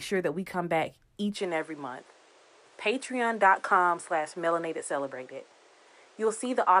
sure that we come back each and every month. Patreon.com slash melanated celebrated. You'll see the